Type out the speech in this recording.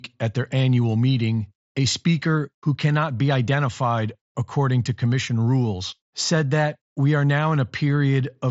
at their annual meeting, a speaker who cannot be identified according to Commission rules said that we are now in a period of